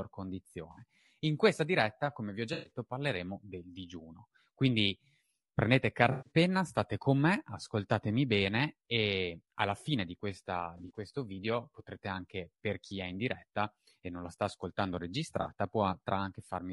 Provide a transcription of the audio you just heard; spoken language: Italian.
condizione. In questa diretta, come vi ho già detto, parleremo del digiuno. Quindi prendete carta penna, state con me, ascoltatemi bene e alla fine di, questa, di, questo video potrete anche, per chi è in diretta e non la sta ascoltando registrata, potrà anche farmi